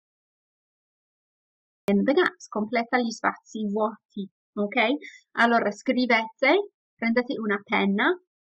in the gaps, completa gli spazi vuoti, ok? Allora scrivete, prendete una penna